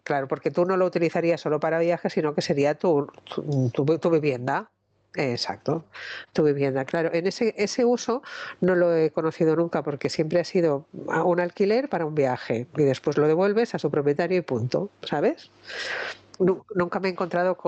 claro, porque tú no lo utilizarías solo para viajes, sino que sería tu, tu, tu- tu vivienda. Exacto, tu vivienda. Claro, en ese, ese uso no lo he conocido nunca porque siempre ha sido un alquiler para un viaje y después lo devuelves a su propietario y punto, ¿sabes? Nu- Nunca me he encontrado